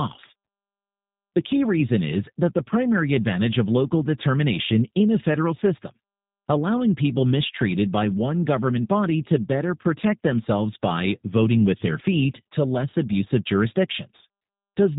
laws. The key reason is that the primary advantage of local determination in a federal system, allowing people mistreated by one government body to better protect themselves by voting with their feet to less abusive jurisdictions, does